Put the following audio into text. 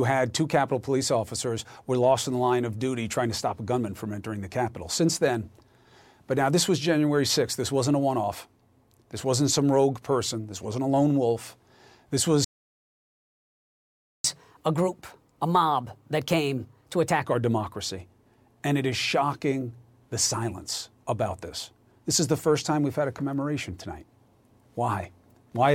had two Capitol police officers were lost in the line of duty trying to stop a gunman from entering the Capitol. Since then, but now this was January 6th. This wasn't a one-off. This wasn't some rogue person. This wasn't a lone wolf. This was a group a mob that came to attack our democracy. And it is shocking the silence about this. This is the first time we've had a commemoration tonight. Why? Why